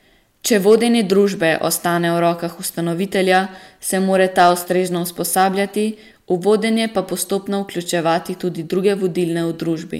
Če vodenje družbe ostane v rokah ustanovitelja, se mora ta ustrezno usposabljati, v vodenje pa postopno vključevati tudi druge vodilne v družbi.